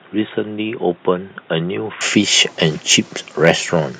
recently opened a new Fish and Chips restaurants